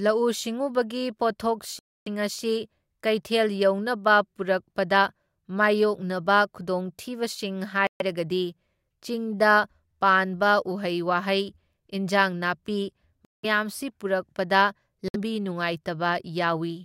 ꯂꯧꯎ ꯁꯤꯡꯎꯕꯒꯤ ꯄꯣꯠꯊꯣꯛꯁꯤꯡ ꯑꯁꯤ ꯀꯩꯊꯦꯜ ꯌꯧꯅꯕ ꯄꯨꯔꯛꯄꯗ ꯃꯥꯢꯌꯣꯛꯅꯕ ꯈꯨꯗꯣꯡꯊꯤꯕꯁꯤꯡ ꯍꯥꯏꯔꯒꯗꯤ ꯆꯤꯡꯗ ꯄꯥꯟꯕ ꯎꯍꯩ ꯋꯥꯍꯩ, ꯏꯟꯖꯥꯡ ꯅꯥꯄꯤ ꯃꯌꯥꯝꯁꯤ ꯄꯨꯔꯛꯄꯗ ꯂꯝꯕꯤ ꯅꯨꯡꯉꯥꯢꯇꯕ ꯌꯥꯎꯢ꯫